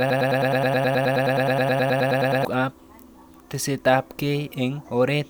ab tesetaiabkei eng' oret